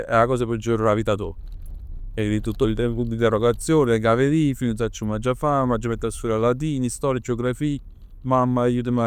è 'a cosa peggiore d' 'a vita toja. E tien l'interrogazione, tieni 'a verifica, nun sacc come aggia fa, m'aggia mettere a sturià latino, storia, geografia, mamma aiutami a